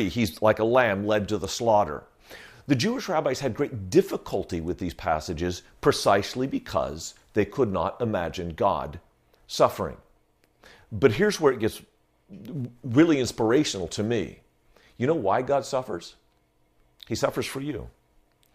he's like a lamb led to the slaughter. The Jewish rabbis had great difficulty with these passages precisely because they could not imagine God suffering. But here's where it gets really inspirational to me. You know why God suffers? He suffers for you,